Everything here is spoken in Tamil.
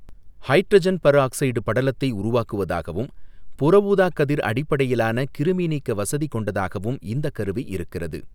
ஹைட்ரஜன் பர் ஆக்சைடு படலத்தை உருவாக்குவதாகவும், புறஊதா கதிர் அடிப்படையிலான கிருமிநீக்க வசதி கொண்டதாகவும் இந்தக் கருவி இருக்கிறது.